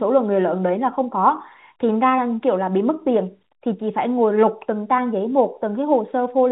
số lượng người lớn đấy là không có thì ra là kiểu là bị mất tiền thì chị phải ngồi lục từng trang giấy một từng cái hồ sơ folio